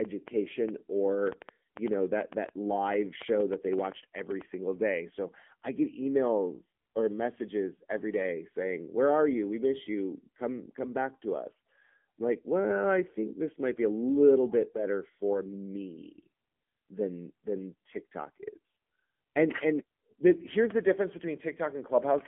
education or you know that that live show that they watched every single day so i get emails or messages every day saying where are you we miss you come come back to us I'm like well i think this might be a little bit better for me than than TikTok is. And and the, here's the difference between TikTok and Clubhouse